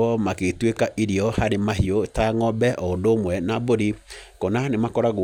magĩtuĩka irio harĩ mahiũ ta ng'ombe o ũndũ ũmwe nambũri, kuona nĩ makoragwo